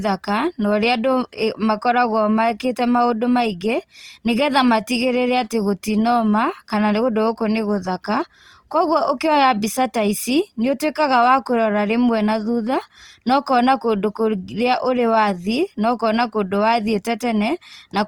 thaka na ũrĩa andũ makoragũo mekĩte maũndũ maingĩ, nĩgetha matĩgĩrĩre atĩ gũtinooma kana kũndũ gũkũ nĩ gũthaka. Koguo ũkĩoya mbica ta ici, nĩ ũtuĩkaga wa kũrora rĩmwe nathutha na ũkona kũndũ kũrĩa rĩmwe ũrĩ wathiĩ, na ũkona kũndũ wathiĩte tene na